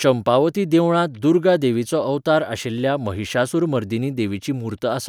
चंपावती देवळांत दुर्गा देवीचो अवतार आशिल्ल्या महिशासुरमर्दिनी देवीची मूर्त आसा.